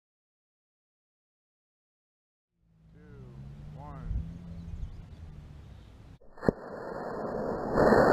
ahead. Five, four, three, two, one.